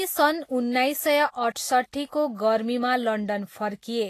सन् उन्नाइस सय अठसट्ठीको गर्मीमा लन्डन फर्किए।